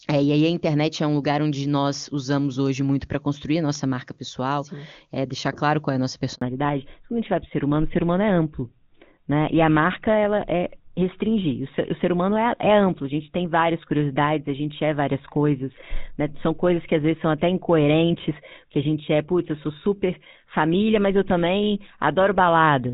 é, e aí a internet é um lugar onde nós usamos hoje muito para construir a nossa marca pessoal, é, deixar claro qual é a nossa personalidade. Quando a gente vai para o ser humano, o ser humano é amplo, né? E a marca ela é restringir. O ser, o ser humano é, é, amplo, a gente tem várias curiosidades, a gente é várias coisas, né? São coisas que às vezes são até incoerentes, que a gente é, putz, eu sou super família, mas eu também adoro balada,